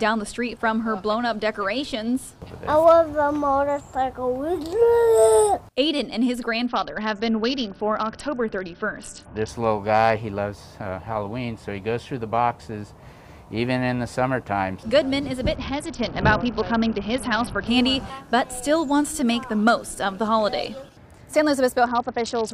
Down the street from her blown up decorations. I love the motorcycle. Aiden and his grandfather have been waiting for October 31st. This little guy, he loves uh, Halloween, so he goes through the boxes even in the summer times. Goodman is a bit hesitant about people coming to his house for candy, but still wants to make the most of the holiday. San Luis Obispo health officials